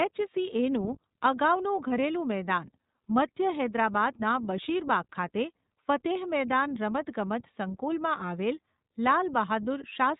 એચસીએનું અગાઉનું ઘરેલૂ મેદાન મધ્ય હૈદરાબાદના બશીરબાગ ખાતે ફતેહ મેદાન રમતગમત સંકૂલમાં આવેલ લાલ બહાદુર શાસ્ત્રી